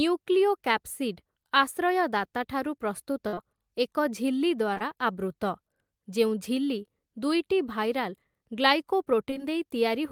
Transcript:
nucleocapsid, ଆଶ୍ରୟଦାତାଠାରୁ ପ୍ରସ୍ତୁତ ଏକ ଝିଲ୍ଲୀ ଦ୍ୱାରା ଆବୃତ୍ତ, ଯେଉଁ ଝିଲ୍ଲୀ ଦୁଇଟି ଭାଇରାଲ ଗ୍ଲାଇକୋପ୍ରୋଟିନ୍ ଦେଇ ତିଆରି